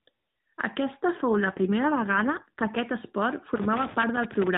Aquesta fou la primera vegada que aquest esport formava part del